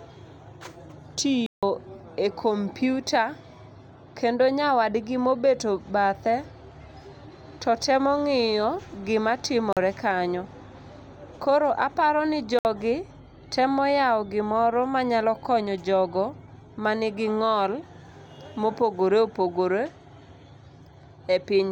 tiyo e kompiutar, kendo nyawadgi mobeto bathe to temo ng'iyo gima timore kanyo. Koro aparo ni jogi temo yawo gimoro manyalo konyo jogo manigi ng'ol mopogore opogore e piny